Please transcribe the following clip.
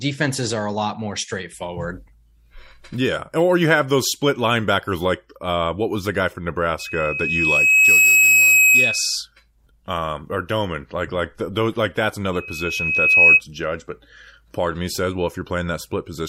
Defenses are a lot more straightforward. Yeah, or you have those split linebackers, like uh, what was the guy from Nebraska that you like, JoJo Dumon? Yes, um, or Domann. Like, like th- those, like that's another position that's hard to judge. But part of me says, well, if you're playing that split position,